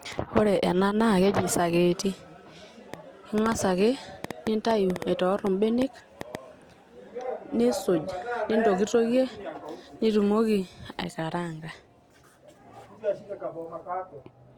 ore ena naa keji sakeeti . ingas ake nintau aitoor imbenek ,nisuj ,nintokitokie ,nitumoki aikaraanga.